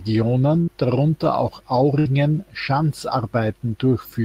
Regionen, darunter auch Auringen Schanzarbeiten durchführen.